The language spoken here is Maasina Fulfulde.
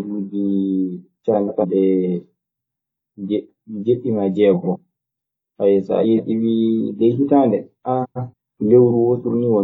eeruuji capanɗe jeɗɗi, jeɗɗi naa jeegon. so a ƴeewii ley hitaande, lewru wooturu nii woni